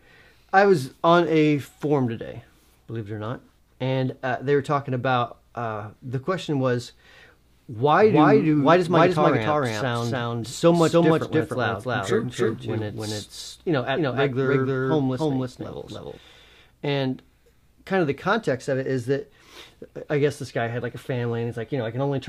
I was on a forum today, believe it or not, and uh, they were talking about uh, the question was why do why does my guitar amp sound so much different when it's loud compared sure. to when it's you know at regular home listening levels, and kind of the context of it is that I guess this guy had like a family and he's like you know I can only